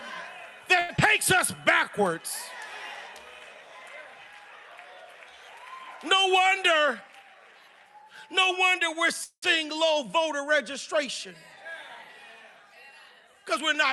that takes us backwards. No wonder, no wonder we're seeing low voter registration because we're not